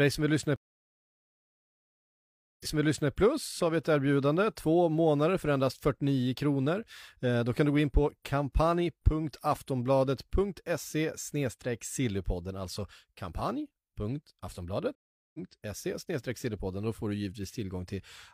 dig som vill lyssna i Plus så har vi ett erbjudande, två månader för endast 49 kronor. Eh, då kan du gå in på kampanj.aftonbladet.se snedstreck sillypodden, alltså kampanj.aftonbladet se sidopodden. Då får du givetvis tillgång till